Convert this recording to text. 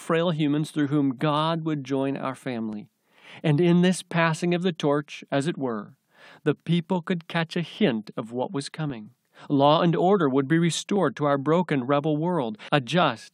frail humans through whom God would join our family. And in this passing of the torch, as it were, the people could catch a hint of what was coming. Law and order would be restored to our broken rebel world. A just